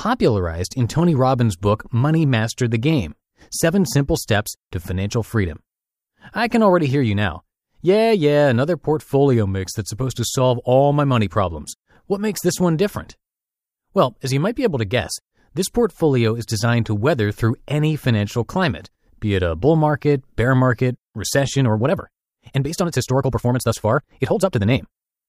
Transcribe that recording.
popularized in Tony Robbins' book Money Master: the Game Seven Simple Steps to Financial Freedom. I can already hear you now. Yeah, yeah, another portfolio mix that's supposed to solve all my money problems. What makes this one different? Well, as you might be able to guess, this portfolio is designed to weather through any financial climate, be it a bull market, bear market, recession, or whatever and based on its historical performance thus far, it holds up to the name.